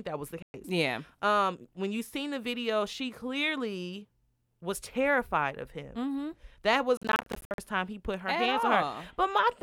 that was the case. Yeah. Um, when you seen the video, she clearly was terrified of him. Mm-hmm. That was not the first time he put her At hands all. on her. But my